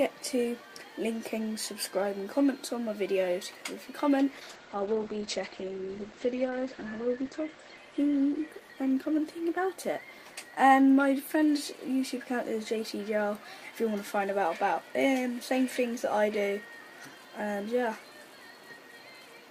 to linking, subscribe, and comment on my videos. If you comment, I will be checking the videos, and I will be talking and commenting about it. And my friend's YouTube account is JTGL if you want to find out about him, same things that I do. And yeah.